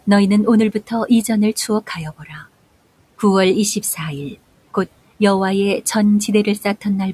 너희는 오늘부터 이전을 추억하여 보라. 9월 24일 곧 여호와의 전 지대를 쌓던